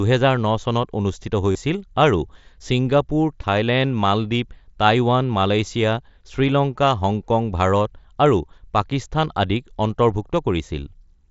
২০০৯ চনত অনুষ্ঠিত হৈছিল আৰু ছিংগাপুৰ, থাইলেণ্ড, মালদ্বীপ, Taiwan, Malaysia, Sri Lanka, Hong Kong, Bharat, আৰু পাকিস্তান আদিক অন্তৰ্ভূক্ত কৰিছিল।